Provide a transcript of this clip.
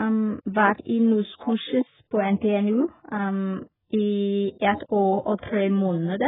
vært i norskkurset på NTNU i ett år og tre måneder.